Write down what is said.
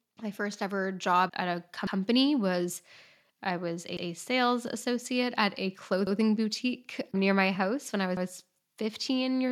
My first ever job at a company was I was a sales associate at a clothing boutique near my house when I was 15 years